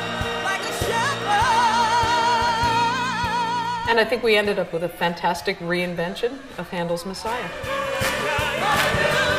And I think we ended up with a fantastic reinvention of Handel's Messiah.